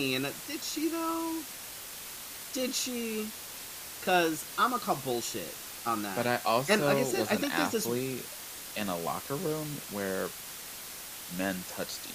me. And uh, did she though? Did she? Because I'm gonna call bullshit on that. But I also and like I said, was I think an this athlete is... in a locker room where men touched